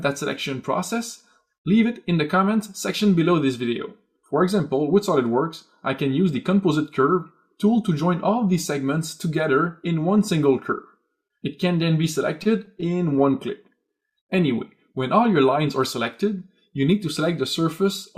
that selection process, leave it in the comments section below this video. For example, with SolidWorks, I can use the composite curve tool to join all these segments together in one single curve. It can then be selected in one click. Anyway, when all your lines are selected, you need to select the surface